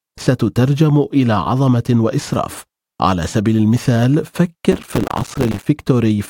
ستترجم إلى عظمة وإسراف على سبيل المثال فكر في العصر الفيكتوري